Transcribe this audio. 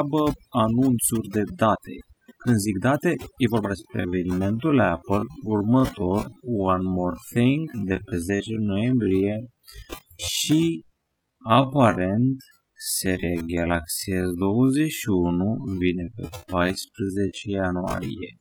degrabă anunțuri de date. Când zic date, e vorba despre evenimentul Apple, următor, One More Thing, de pe 10 noiembrie, și Aparent, seria Galaxy S21 vine pe 14 ianuarie.